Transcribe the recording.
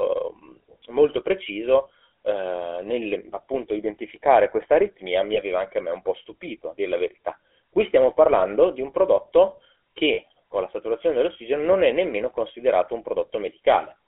eh, molto preciso eh, nel appunto identificare questa aritmia mi aveva anche a me un po' stupito, a dire la verità. Qui stiamo parlando di un prodotto che con la saturazione dell'ossigeno non è nemmeno considerato un prodotto medicale.